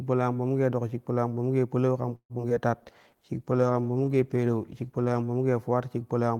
palau kan kpumu gee dok, shik palau kan kpumu gee palau, shik palau kan kpumu gee tat, shik palau kan kpumu gee pereu, shik palau kan kpumu gee fuwat, shik palau kan